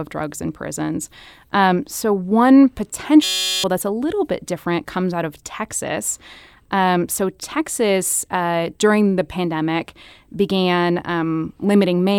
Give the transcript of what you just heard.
of drugs in prisons. Um, so, one potential that's a little bit different comes out of Texas. Um, so, Texas, uh, during the pandemic, began um, limiting